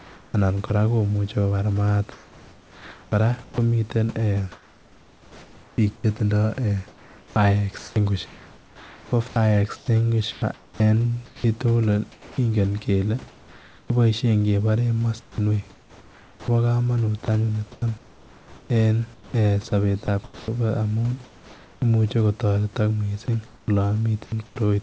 anan kora komuchei kobaar maatoon kora komiteen biik che tindoi eeh [fires extinguisher] ko [fire extinguisher] en chii tugul kingen kele kiboisien kebareen mastinweek kobaa kamanuut anyuun nitoon en sabeet ab kipkosabe amuun imuuchei kotaretaak missing olaan miten koroitaan.